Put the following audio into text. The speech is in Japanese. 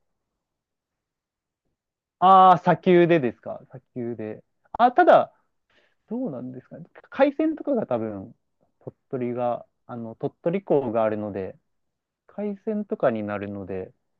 ああ、砂丘でですか。砂丘で。あ、ただ、どうなんですかね。海鮮とかが多分、鳥取が、あの、鳥取港があるので、海鮮とかになるので、